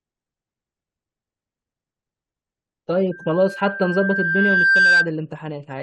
طيب خلاص حتى نظبط الدنيا ونستنى بعد الامتحانات